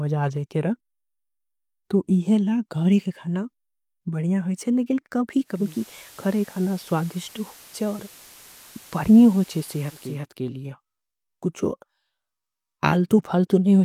मजा आ जाई। ते घर के खाना अच्छा होई ते लेकिन